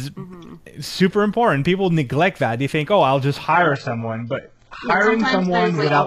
mm-hmm. super important. People neglect that. They think, "Oh, I'll just hire someone," but hiring someone like without